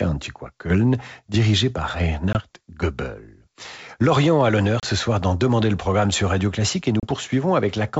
Antiqua Köln, dirigée par Reinhard Goebel. Lorient a l'honneur ce soir d'en demander le programme sur Radio Classique et nous poursuivons avec la